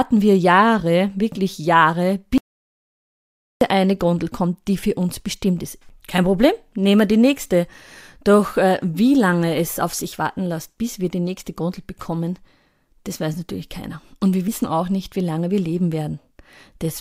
warten wir Jahre, wirklich Jahre, diese eine Gondel kommt, die für uns bestimmt ist. Kein Problem, nehmen wir die nächste. Doch äh, wie lange es auf sich warten lässt, bis wir die nächste Gondel bekommen, das weiß natürlich keiner. Und wir wissen auch nicht, wie lange wir leben werden.